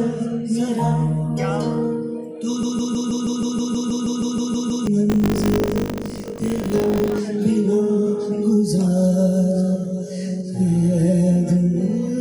मेरा क्या तू मंजिल तेरे बिना गुजार